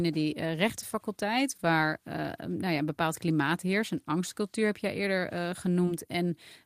die rechtenfaculteit, waar nou ja, een bepaald klimaat heerst. Een angstcultuur heb jij eerder genoemd. En